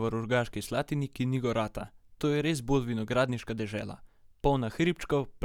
v Rogaški Slatini, ki ni gorata: "To je res bolj vinogradniška dežela, polna hribčkov,